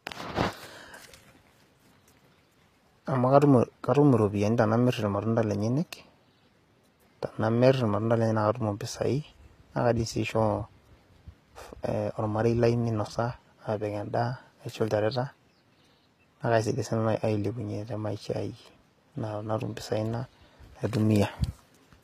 Amu katum iropiyiani tenamir irmatuda lenyenyek, tenamir irmatunda lenyenyek naa katum impisai. naa kaidim sii aishoo olmarei lai minosa aa pik endaa, ashu ilchoreta naa kaidim sii nanu ailepunye te maisha aii natum impisai naitumia.